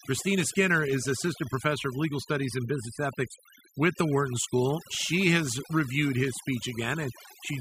Christina Skinner is assistant professor of legal studies and business ethics with the Wharton School. She has reviewed his speech again and she